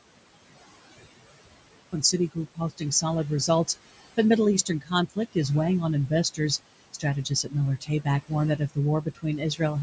and Citigroup posting solid results. But Middle Eastern conflict is weighing on investors. Strategists at Miller Tabak warn that if the war between Israel and